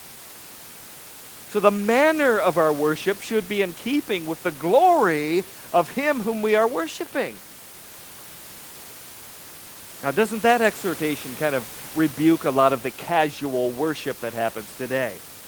So the manner of our worship should be in keeping with the glory of him whom we are worshiping. Now, doesn't that exhortation kind of rebuke a lot of the casual worship that happens today?